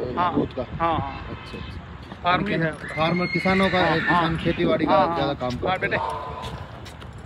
हाँ। दूध का हाँ, हाँ। अच्छा, फार्मर किसानों का हाँ, किसान खेती बाड़ी का ज़्यादा काम करता बेटे